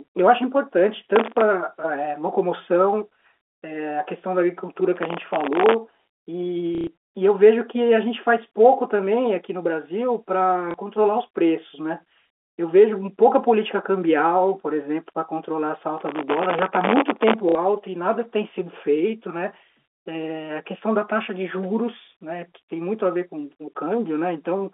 eu acho importante, tanto para locomoção, é, a questão da agricultura que a gente falou, e, e eu vejo que a gente faz pouco também aqui no Brasil para controlar os preços, né? Eu vejo um pouca política cambial, por exemplo, para controlar essa alta do dólar, já está muito tempo alto e nada tem sido feito, né? É, a questão da taxa de juros, né, que tem muito a ver com o câmbio, né? Então,